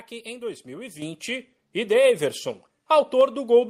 em 2020, e Daverson, autor do gol